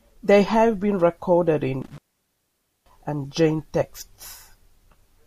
They have been recorded in and Jain texts.